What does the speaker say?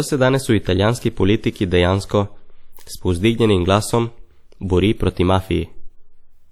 se danes v italijanski politiki dejansko, s povzdignjenim glasom, bori proti mafiji?